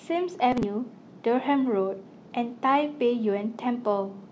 Sims Avenue Durham Road and Tai Pei Yuen Temple